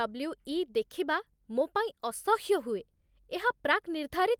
WWE. ଦେଖିବା ମୋ ପାଇଁ ଅସହ୍ୟ ହୁଏ। ଏହା ପ୍ରାକ୍‌ନିର୍ଦ୍ଧାରିତ